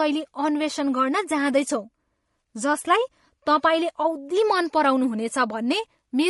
शैली अन्वेषण गर्न जाँदैछौँ जसलाई तपाईँले औधी मन पराउनुहुनेछ भन्ने